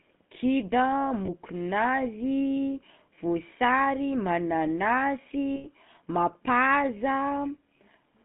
kida, mokonazy, voasary, mananasy, mapaza,